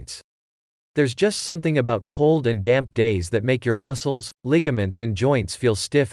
There's just something about cold and damp days that make your muscles, ligaments, and joints feel stiff